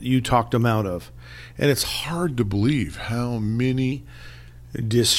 you talked them out of. And it's hard to believe how many